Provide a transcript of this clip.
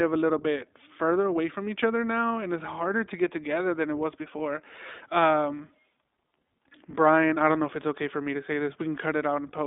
live a little bit further away from each other now, and it's harder to get together than it was before. Um, Brian, I don't know if it's okay for me to say this. We can cut it out and